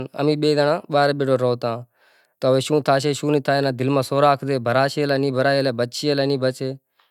امی بئی جنا بارے بیٹھو روتا۔ تو ہوے شوُ تھاشے شوُ نہیں تھائے اینا دل ما سوراخ سے بھراشے الائے نئی بھرائے بچشے الائے نئی بچشے